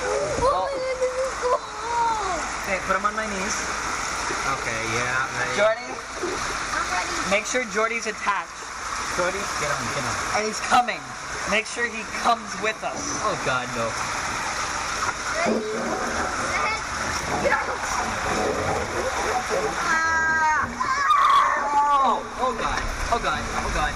think. Put him on my knees. Okay, yeah. Jordy. I'm ready. Make sure Jordy's attached. Jordy, get on, get on. And he's coming. Make sure he comes with us. Oh God, no. Oh, oh God, oh God, oh God.